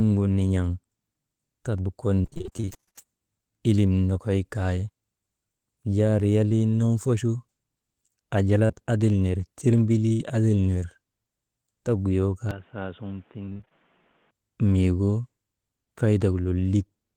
tiigu nin̰aŋ ta dukontee ti. Ilim nokoy kay yaa riyalii nonfochu ajalak adil nir tirmbilii adil nir ta guyoo kaa saasuŋ tiv miigu faydek lollik